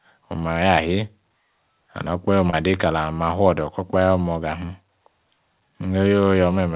oma yaa shi. okpahe oma dei kalami amaa fudor koor okpahe wi imoga hin, inyo yoyo meme